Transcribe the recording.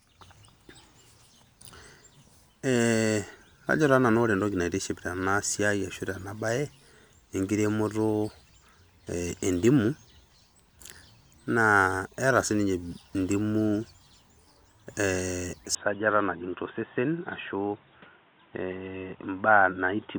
Eeh kajo taa nanu ore etoki naitishipisho tena siai ashu tena bae ekiremoto ee dimu, naa eeta si ninye dimu ee esajata najing to osesen ashu ibaa naitibu